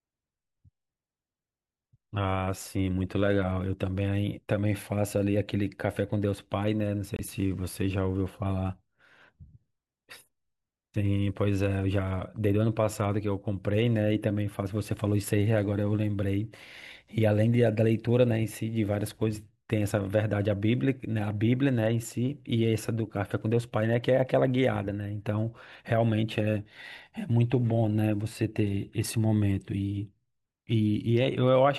Ah, sim, muito legal. Eu também, também faço ali aquele café com Deus Pai, né? Não sei se você já ouviu falar. Sim, pois é, eu já desde o ano passado que eu comprei, né? E também faço, você falou isso aí, agora eu lembrei. E além de, da leitura, né, em si, de várias coisas, tem essa verdade, a Bíblia, né, a Bíblia, né, em si, e essa do Café com Deus Pai, né, que é aquela guiada, né? Então, realmente é, é muito bom, né, você ter esse momento. E e, e é- eu, eu acho